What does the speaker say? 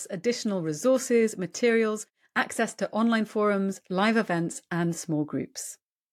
additional resources, materials, access to online forums, live events, and small groups.